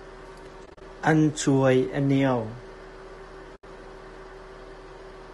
An cuai a neo.